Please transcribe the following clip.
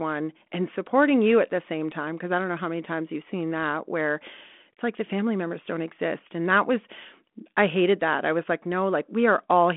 one and supporting you at the same time because I don't know how many times you've seen that where it's like the family members don't exist and that was I hated that. I was like, no, like we are all